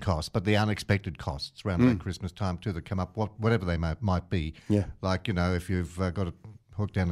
costs, but the unexpected costs around mm. that Christmas time too that come up, what, whatever they might, might be. Yeah, like you know, if you've uh, got a hook down the